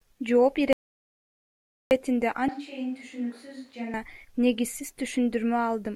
Жооп иретинде анчейин түшүнүксүз жана негизсиз түшүндүрмө алдым.